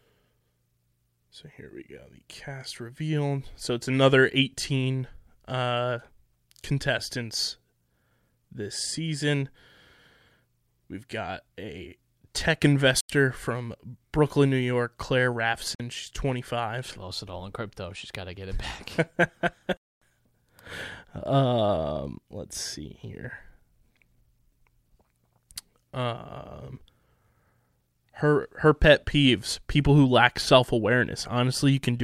So here we go. The cast revealed. So it's another 18 uh, contestants this season. We've got a tech investor from Brooklyn, New York, Claire Rafson. She's 25. She lost it all in crypto. She's got to get it back. um, let's see here. Um, her her pet peeves people who lack self-awareness honestly you can do